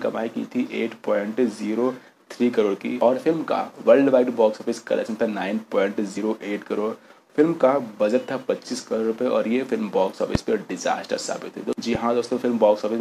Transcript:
कमाई की थी eight point zero three crore की और फिल्म का world wide box office collection था nine point zero eight crore film का बजट था 25 करोड़ रुपए और ये फिल्म बॉक्स ऑफिस पर डिजास्टर साबित हुई तो जी हाँ दोस्तों फिल्म बॉक्स ऑफिस